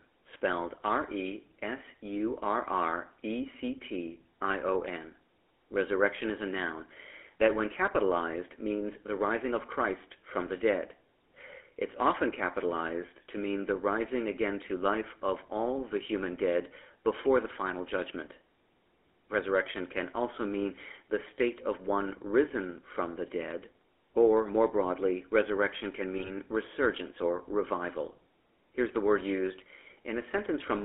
spelled R E S U R R E C T I O N. Resurrection is a noun that, when capitalized, means the rising of Christ from the dead. It's often capitalized to mean the rising again to life of all the human dead before the final judgment. Resurrection can also mean the state of one risen from the dead, or more broadly, resurrection can mean resurgence or revival. Here's the word used in a sentence from